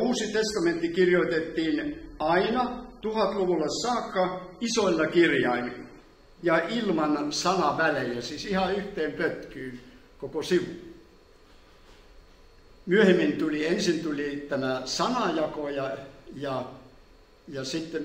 uusi testamentti kirjoitettiin aina 1000-luvulla saakka isoilla kirjaimilla ja ilman sanavälejä, siis ihan yhteen pötkyyn koko sivu. Myöhemmin tuli, ensin tuli tämä sanajako ja, ja, ja sitten